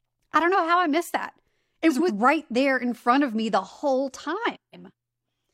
I don't know how I missed that. It was right there in front of me the whole time.